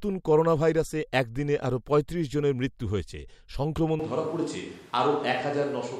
নতুন করোনাভাইরাসে এক দিনে আরও পঁয়ত্রিশ জনের মৃত্যু হয়েছে, সংক্রমণ ধরা পড়েছে আরও এক হাজার নশো